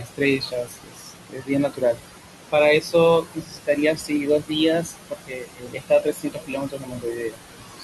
estrellas, es, es bien natural. Para eso necesitarías, sí, dos días porque eh, está a 300 kilómetros de Montevideo. O